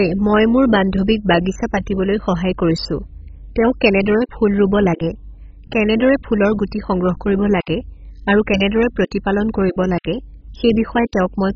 মই মোৰ বান্ধৱীক বাগিছা পাতিবলৈ সহায় কৰিছোঁ, তেওঁক কেনেদৰে ফুল ৰুব লাগে, কেনেদৰে ফুলৰ গুটি সংগ্ৰহ কৰিব লাগে আৰু কেনেদৰে প্ৰতিপালন কৰিব লাগে সেই বিষয়ে তেওঁক মই